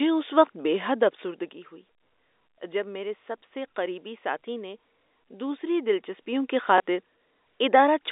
اس وقت بے حد افسردگی ہوئی جب میرے سب سے قریبی ساتھی نے دوسری دلچسپیوں کی خاطر ادارہ